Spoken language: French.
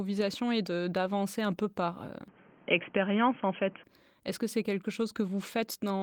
improvisation et d'avancer un peu par euh, expérience, en fait, est-ce que c'est quelque chose que vous faites